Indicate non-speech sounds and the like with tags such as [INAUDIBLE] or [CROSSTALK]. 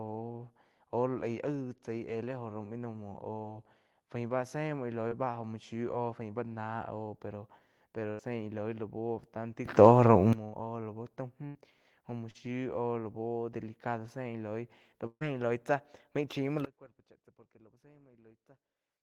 au-au [NOISE] aih aig tsai éh laig oh raum ih no muo óh fain bá ze muo íh loih bá óh muo shiu muo oh fain bá nah óh pero sein ih loi la bu tain ti to raum muo óh laú taum mü oh muo shiu oh lau delicado sein íh loi, sein íh loi tzá mai chim muo laig cuerpo cha tzá por que lau ze muo íh li tsá lau